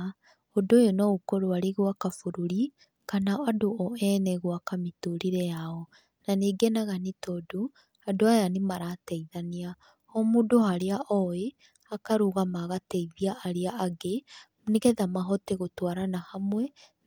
ũndũ ũyũ no akorwo arĩ gwaka bũrũri kana andũ o ene gwaka mĩtũrĩre yao, na nĩ ngenaga nĩ tondũ andũ aya nĩ marateithania, o mũndũ harĩa oĩ akarũgama agateithia arĩa angĩ, nĩgetha mahote gũtwarana hamwe,